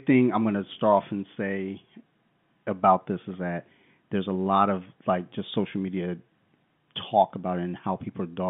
thing I'm going to start off and say about this is that there's a lot of like just social media talk about it and how people are dogging